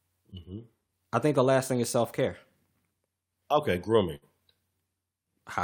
Mm-hmm. I think the last thing is self care. Okay, grooming.